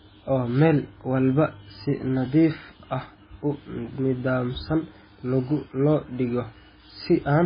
oo meel walba si nadiif ah oo nidaamsan loo dhigo, si aan